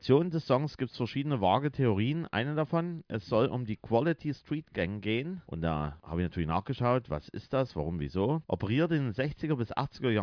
des Songs gibt es verschiedene vage Theorien. Eine davon, es soll um die Quality Street Gang gehen. Und da habe ich natürlich nachgeschaut, was ist das, warum, wir sowieso, operierte in den 60er bis 80er